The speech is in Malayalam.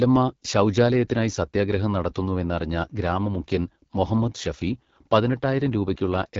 മല്ലമ്മ ശൗചാലയത്തിനായി സത്യാഗ്രഹം നടത്തുന്നുവെന്നറിഞ്ഞ ഗ്രാമ മുഖ്യന് മൊഹമ്മദ് ശഫി പതിനെട്ടായിരം രൂപയ്ക്കുള്ള